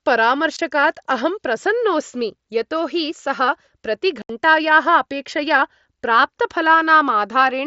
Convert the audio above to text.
परामर्शकात् अहं प्रसन्नोऽस्मि, यतो हि सः प्रतिघण्टायाः अपेक्षया प्राप्तफलानाम् आधारेण